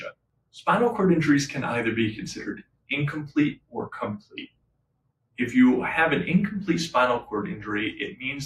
Spinal cord injuries can either be considered incomplete or complete. If you have an incomplete spinal cord injury, it means